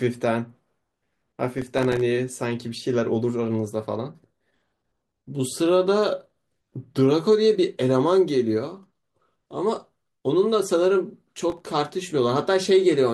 hafiften hafiften hani sanki bir şeyler olur aranızda falan. Bu sırada Draco diye bir eleman geliyor. Ama onunla sanırım çok tartışmıyorlar. Hatta şey geliyor